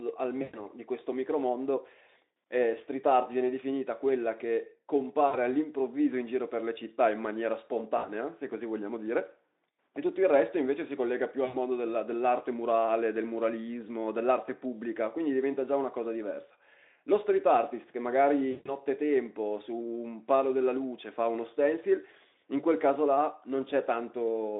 almeno di questo micromondo, eh, street art viene definita quella che compare all'improvviso in giro per le città in maniera spontanea, se così vogliamo dire, e tutto il resto invece si collega più al mondo della- dell'arte murale, del muralismo, dell'arte pubblica, quindi diventa già una cosa diversa. Lo street artist che magari nottetempo su un palo della luce fa uno stencil, in quel caso là non c'è tanto